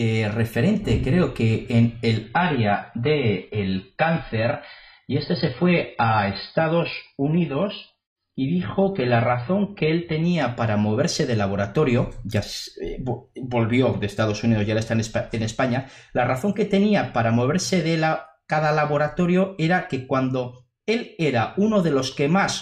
eh, referente, creo que en el área del el cáncer, y este se fue a Estados Unidos y dijo que la razón que él tenía para moverse de laboratorio, ya eh, volvió de Estados Unidos, ya está en, España, la razón que tenía para moverse de la, cada laboratorio era que cuando él era uno de los que más